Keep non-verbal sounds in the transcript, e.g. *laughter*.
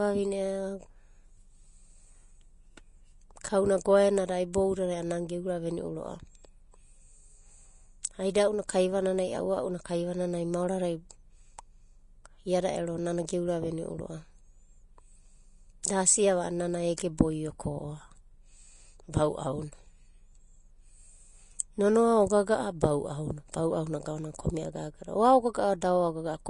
avavine *hesitation* kauna goaenada iboudadai a'ana geura veni'u ro'a. Aida'una kaivananai, aua'una kaivananai maorada iada ero nana geura veni'u ro'ava. Da asiava nana ege boio ko bau'auna, nonoa o gaga'a ko bau'auna. Bau'auna gavana kome'a korikori nana, o aogaga'a va o da oaogaga'ava ko